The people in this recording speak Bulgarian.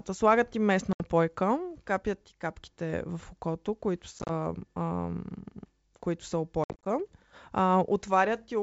Слагат ти местна опойка, капят ти капките в окото, които са, а, които са опойка. А, отварят ти